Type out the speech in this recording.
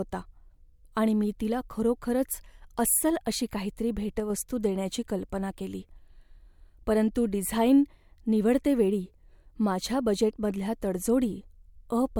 होता आणि मी तिला खरोखरच अस्सल अशी काहीतरी भेटवस्तू देण्याची कल्पना केली. परंतु डिझाईन निवडतेवेळी माझ्या बजेटमधल्या तडजोडी